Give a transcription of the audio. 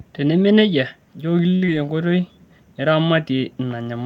Teneme nejia, nchoo kiliki enkoitoi niramatie ina nyamali.